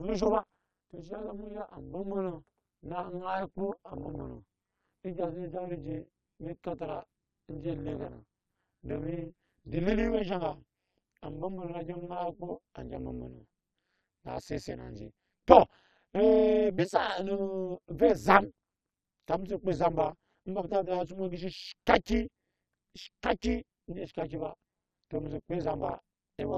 musu sho ba to shiasa mu ya ambɔɔmbɔnɔ egya sini ejara oje ne ekatara enje ele ke na domi dilili ewe enshe aga ambɔ mbono na set eset nan je to bisa nu ovɛ ezam kani musu kpaa ezam ba enba tabta osu nu gishi shaki shaki enje eshaki ba tɔ musu no kpaa ezam baa ewa